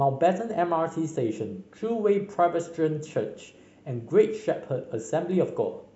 Mountbatten M R T Station True Way Presbyterian Church and Great Shepherd Assembly of God